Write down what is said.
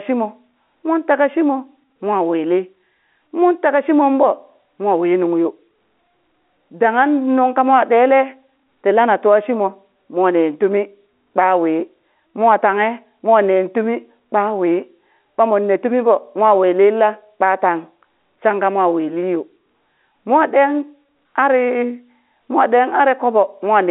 shimo mon taka shimo mo willi mon taka shimonɓo mo wi nungyo, danghan nungka mo ɗele ti lana twa shimo mo neen tumi ɓa wi mo tanghe mo nen tumi ɓawi ɓa mon ne tuminɓo mowi linla ɓa tang, shangka mo wiliyo mo ɗen ari mo ɗen ari koɓo mo